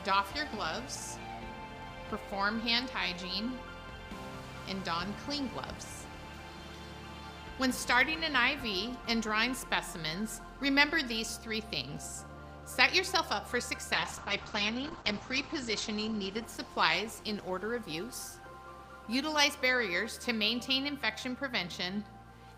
doff your gloves, perform hand hygiene, and don clean gloves. When starting an IV and drawing specimens, remember these three things. Set yourself up for success by planning and pre positioning needed supplies in order of use, utilize barriers to maintain infection prevention,